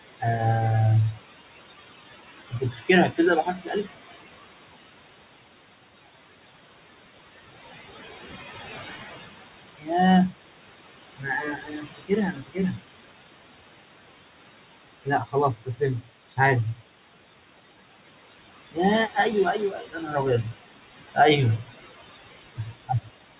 آه أنا كنت فاكرها بتبدأ بحرف الألف ياه أنا أنا أنا فاكرها أنا فاكرها لا خلاص استسلمت مش عارف ياه أيوه أيوه أيوه أنا أبيض أيوه